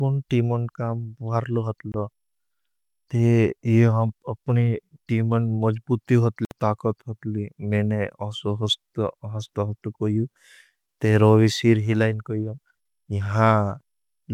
टीमन काम वारलो हतला। ते यहां अपनी टीमन मजबुत्य हतली, ताकत हतली, मेंने अशोहस्तहत कोई। ते रोविशीर हिलाइन कोई। यहां,